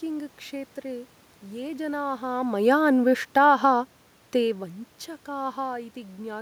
क्षेत्रे ये जनाः मया अन्विष्टाः ते वञ्चकाः इति